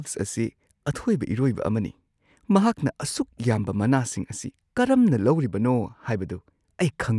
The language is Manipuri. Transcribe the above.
ꯑꯁꯤ ꯑꯊꯣꯏꯕ ꯏꯔꯣꯏꯕ ꯑꯃꯅꯤ꯫ ꯃꯍꯥꯛꯅ ꯑꯁꯨꯛ ꯌꯥꯝꯕ ꯃꯅꯥꯁꯤꯡ ꯑꯁꯤ ꯀꯔꯝꯅ ꯂꯧꯔꯤꯕꯅꯣ ꯍꯥꯏꯕꯗꯨ ꯑꯩ ꯈꯪꯗꯦ!